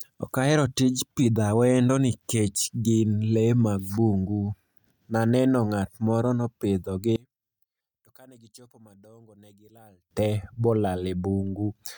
Okahero tij pidho awendo nikech gin lee mag bungu. Naneno ng'at moro nopidho gi, to ka ne gichopo madongo ne gilal tee bolal e bungu